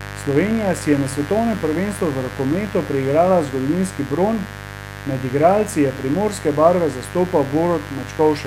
Slovenija si je na svetovnem prvenstvu v rokometu priigrala zgodovinski bron, med igralci je primorske barve zastopal Borut Mačkovšek.